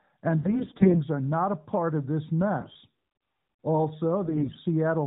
and these teams are not a part of this mess. Also, the Seattle